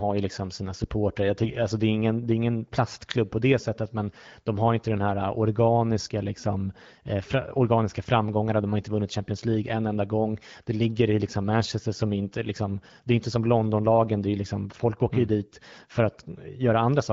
har ju liksom sina supportrar. Tycker, alltså det, är ingen, det är ingen plastklubb på det sättet, men de har inte den här organiska, liksom, eh, fra, organiska framgångarna. De har inte vunnit Champions League en enda gång. Det ligger i liksom Manchester som inte, liksom, det är inte som Londonlagen, det är liksom, folk åker ju mm. dit för att göra andra